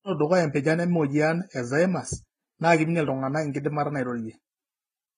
tenelo dukuya empijan emoyian e Alzcheimers, na kiminie iltungana enkiadimata nairorie.